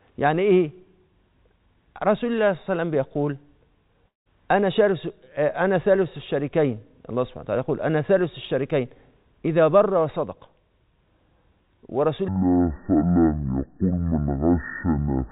يعني ايه رسول الله صلى الله عليه وسلم بيقول أنا شارس آه، أنا ثالث الشريكين الله سبحانه وتعالى يقول أنا ثالث الشريكين إذا بر وصدق ورسول الله صلى الله عليه وسلم يقول من غشنا